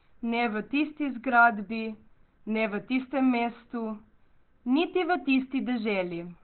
Ne v tisti zgradbi, ne v tistem mestu, niti v tisti deželi.